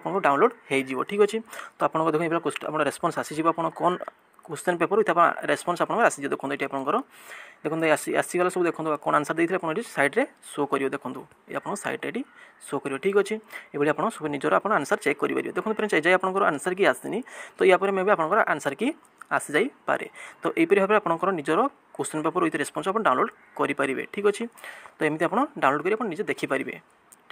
ଆପଣଙ୍କୁ ଡାଉନଲୋଡ଼ ହେଇଯିବ ଠିକ୍ ଅଛି ତ ଆପଣଙ୍କ ଦେଖନ୍ତୁ ଏଭଳିଆ ଆପଣ ରେସ୍ପନ୍ସ ଆସିଯିବ ଆପଣ କ'ଣ কোশ্চেন পেপর উইথ আপনার রেসপন্স আপনার আসি দেখুন এটি আপনার দেখুন আসি আসিগলা সব দেখুন কোণ আনসার দিয়ে আপনার এটি সাইড্রে শো করবে দেখুন এই আপনার সাইড্রে এটি শো করবে ঠিক আছে এইভাবে আপনার সব নিজের আপনার আনসার চেক করে দেখুন ফ্রেন্ডস এই যাই আপনার আনসার কি আসিনি তো ইয়াপরে মেবি আপনার আনসার কি আসি যাইপরে তো এইপরি ভাবে আপনার নিজের কোশ্চেন পেপর উইথ রেসপন্স আপনার ডাউনলোড করে পারে ঠিক আছে তো এমনি আপনার ডাউনলোড করে আপনার নিজে দেখিপারে